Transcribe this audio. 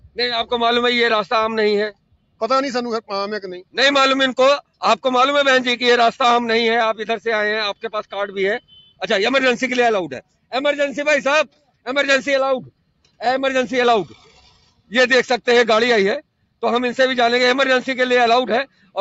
नहीं आपको मालूम है ये रास्ता आम नहीं है पता नहीं सनू आम है कि नहीं नहीं मालूम इनको आपको मालूम है बहन जी कि ये रास्ता आम नहीं है आप इधर से आए हैं आपके पास कार्ड भी है अच्छा इमरजेंसी के लिए अलाउड है इमरजेंसी भाई साहब इमरजेंसी अलाउड इमरजेंसी अलाउड ये देख सकते हैं गाड़ी आई है तो हम इनसे भी जानेंगे इमरजेंसी के लिए अलाउड है और